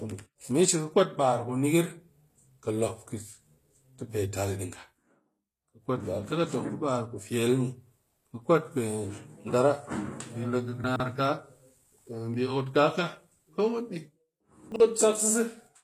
me shi ka kwat bar ku nikir ki lop te pee tal. nga te tap ka tong ku bar ku fel muw ka kwat ndera okot nar kaa ka ku